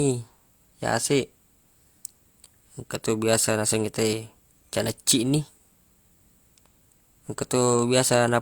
yaseq engka to biasa nasengnge te canecciq ni engka to biasa